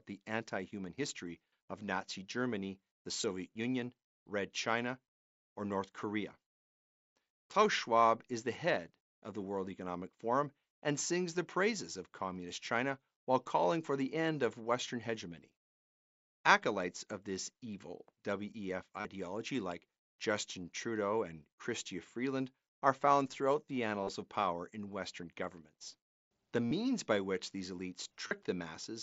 the anti human history of Nazi Germany, the Soviet Union, Red China, or North Korea. Klaus Schwab is the head of the World Economic Forum and sings the praises of Communist China while calling for the end of Western hegemony acolytes of this evil WEF ideology, like Justin Trudeau and Chrystia Freeland, are found throughout the annals of power in Western governments. The means by which these elites trick the masses